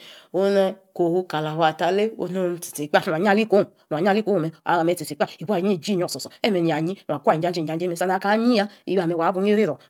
onu niko fu kali afueta bi onu tsi tsi kpaa ayi alikong hua yalikong me'ame tsi tsi kpa ibuaa'yi lyi inyoor sor sor. eme nia yi nung a’ kwa wu injanjei injanjei me'. sam aka yi ya iwiame’ wa buug iriro.